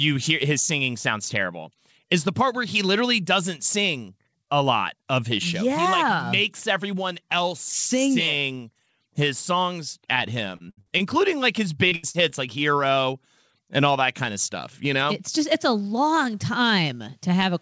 you hear his singing sounds terrible, is the part where he literally doesn't sing a lot of his show. Yeah. He like makes everyone else sing, sing his songs at him, including like his biggest hits like Hero and all that kind of stuff, you know? It's just, it's a long time to have a